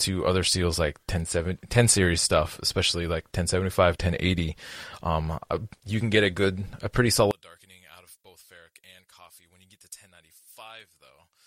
to other seals like 10, 10 series stuff, especially like 1075, 1080, um, uh, you can get a good, a pretty solid darkening out of both ferric and coffee. When you get to 1095 though,